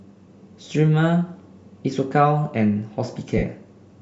Sterimar Isocal and Hospicare